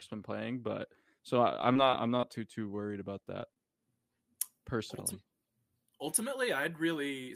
been playing. But so I, am not I'm not too too worried about that personally ultimately i'd really